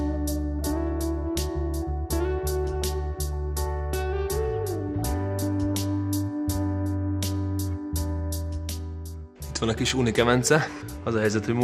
Itt van a kis kemence. Az a helyzet, hogy